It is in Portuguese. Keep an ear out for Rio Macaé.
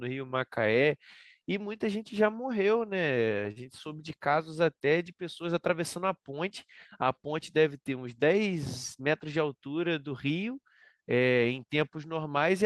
no Rio Macaé. E muita gente já morreu, né? A gente soube de casos até de pessoas atravessando a ponte a ponte deve ter uns 10 metros de altura do rio, é, em tempos normais, e